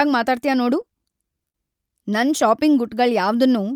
ಮಾತಾಡ್ತ್ಯಾ ನೋಡು, ನನ್‌ ಷಾಪಿಂಗ್ ಗುಟ್ಟ್‌ಗಳ್ಯಾವ್ದನ್ನೂ